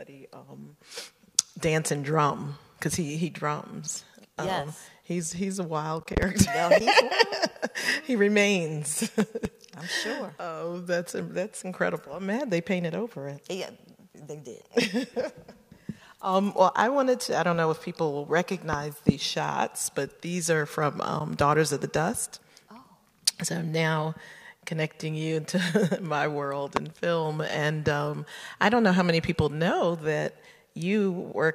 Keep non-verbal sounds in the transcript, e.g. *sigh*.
study um, dance and drum because he he drums. Um, yes. He's he's a wild character. No, *laughs* he remains. *laughs* I'm sure. Oh, that's that's incredible. I'm mad they painted over it. Yeah, they did. *laughs* um, well, I wanted to. I don't know if people will recognize these shots, but these are from um, Daughters of the Dust. Oh. So now connecting you to *laughs* my world and film. And um, I don't know how many people know that you worked